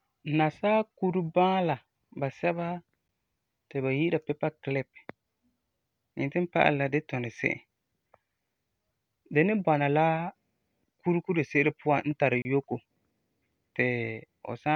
Nasaa kure-bãala basɛba ti ba yi'ira pipa kilipi. N yeti n pa'alɛ la di tuni se'em. Di ni bɔna la kurego di se'ere puan n tari yoko, ti fu